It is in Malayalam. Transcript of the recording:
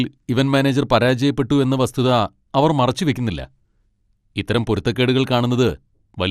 ഇവന്റ് മാനേജർ പരാജയപ്പെട്ടു എന്ന വസ്തുത അവർ മറച്ചു വയ്ക്കുന്നില്ല. ഇത്തരം പൊരുത്തക്കേടുകൾ കാണുന്നത്